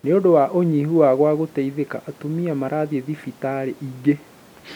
Nï ũndũ wa ũnyihu wa gwa gũteithika, Atumia marathiĩ thibitarĩ ingĩ